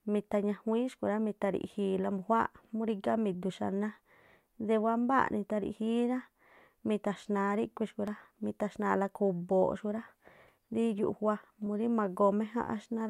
Mitha̱ñajuíínꞌ xkhui̱ rá, mitha̱ri̱gi̱i̱ la xkhu̱ mbu̱juáá murí rígá mi̱du̱ xaná, de wámbáa̱ꞌ nithariꞌjíí rá, mithaxna̱a̱la khu̱bo̱o̱ xku̱ rá, rí yuꞌjuá murí magoo méjánꞌ áxná